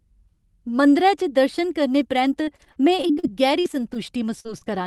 मंदरै च दर्शन करने परैंत्त में इक गैह्री संतुश्टी मसूस करा